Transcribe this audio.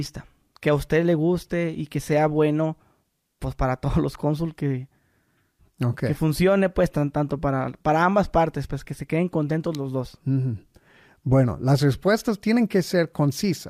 que a usted le guste y que sea bueno, pues para todos los cónsul que, que funcione, pues tanto para, para ambas partes, pues que se queden contentos los dos. Bueno, las respuestas tienen que ser concisas,